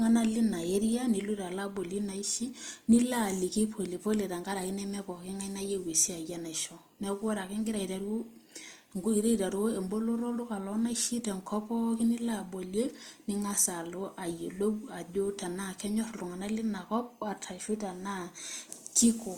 iltunganak lina area niloito abolie nena aishi, nilo alo aliki polepole tenkaraki neme poki ngae oyieu esiai enaisho .neeku ore ake ingira aiteru emboloto alduka lonaishi tenkop pookin nilo abolie ningas alo ayiolou tenaa kenyor iltunganak linakop tenaa